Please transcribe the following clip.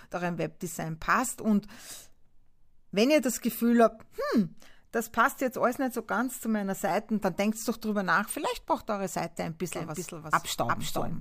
eurem Webdesign passt. Und wenn ihr das Gefühl habt, hm, das passt jetzt alles nicht so ganz zu meiner Seite, dann denkt doch drüber nach, vielleicht braucht eure Seite ein bisschen was abstauben, so ein